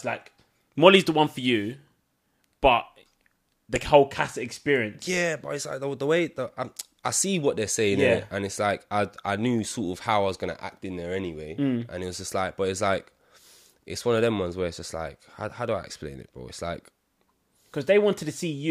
Like Molly's the one for you, but the whole Casa experience. Yeah, but it's like the, the way that i um, I see what they're saying, yeah. It, and it's like I I knew sort of how I was gonna act in there anyway, mm. and it was just like, but it's like it's one of them ones where it's just like, how, how do I explain it, bro? It's like because they wanted to see